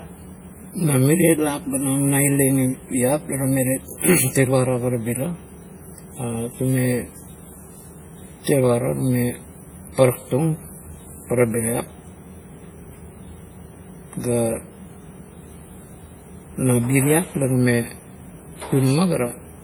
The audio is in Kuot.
Na mirie lop ganam nailangip la tume teruara parabira, tume teruara tume paraktung parabira iap ga nabiriap la tume tunama ga